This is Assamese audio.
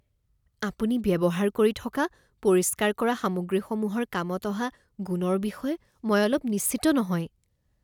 আপুনি ব্যৱহাৰ কৰি থকা পৰিষ্কাৰ কৰা সামগ্ৰীসমূহৰ কামত অহা গুণৰ বিষয়ে মই অলপ নিশ্চিত নহয়।